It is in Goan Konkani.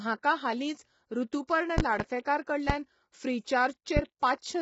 म्हाका हालींच ऋतुपर्ण लाडफेकार कडल्यान ऴ्रीचार्जचेर पाचशें